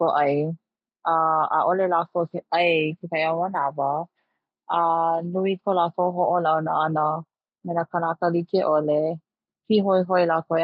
ai a 'a'ole lakou ai kekahi o na manawa, a nui ko lakou ho'olauna 'ana me na kanaka like'ole pihoihoi lakou